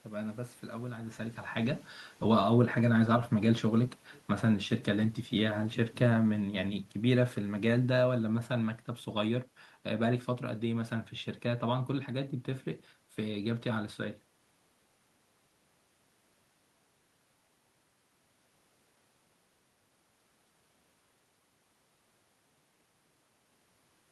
طب انا بس في الاول عايز اسالك على حاجه هو اول حاجه انا عايز اعرف مجال شغلك مثلا الشركه اللي انت فيها هل شركه من يعني كبيره في المجال ده ولا مثلا مكتب صغير آه، بقالك فتره قد ايه مثلا في الشركه طبعا كل الحاجات دي بتفرق في اجابتي على السؤال